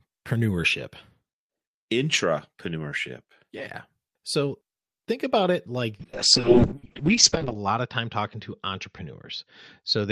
intrapreneurship. Intrapreneurship. Yeah. So think about it like this. So we we spend a lot of time talking to entrepreneurs. So